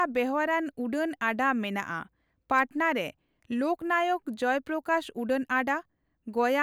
ᱵᱮᱣᱦᱟᱨᱟᱱ ᱩᱰᱟᱹᱱ ᱟᱰᱟ ᱢᱮᱱᱟᱜᱼᱟᱺ ᱯᱟᱴᱱᱟ ᱨᱮ ᱞᱳᱠᱱᱟᱭᱚᱠ ᱡᱚᱭᱯᱨᱚᱠᱟᱥ ᱩᱰᱟᱹᱱ ᱟᱰᱟ, ᱜᱚᱭᱟ